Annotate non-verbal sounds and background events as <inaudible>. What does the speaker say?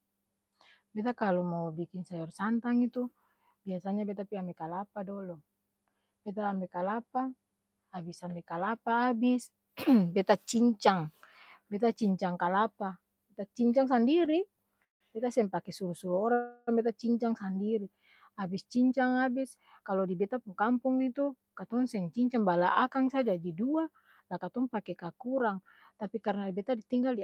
Beta kalo mau biking sayor santang itu, biasa nya beta pi ambe kalapa dolo, beta ambe kalapa abis ambe kalapa abis, <hesitation> beta cincang, beta cincang kalapa, beta cincang sandiri! Beta seng pake suru-suru orang beta cincang sandiri, abis cincang abis, kalo di beta pung kampong itu, katong seng cincang, bala akang sa jadi dua, la katong pake kakurang tapi karna beta tinggal di